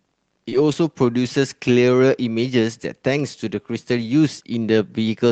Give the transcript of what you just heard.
it also produces clearer images thanks to the crystal used in the vehicle's